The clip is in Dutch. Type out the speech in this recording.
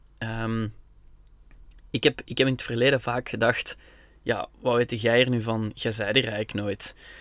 Ehm, ik, heb, ik heb in het verleden vaak gedacht ja, wat weet jij er nu van? Jij zei er eigenlijk nooit.